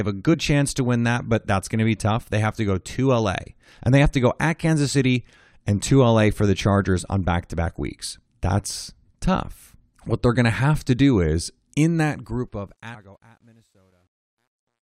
have a good chance to win that, but that's going to be tough. They have to go to LA. And they have to go at Kansas City and to LA for the Chargers on back-to-back weeks. That's tough. What they're going to have to do is in that group of at Chicago, at Minnesota, at San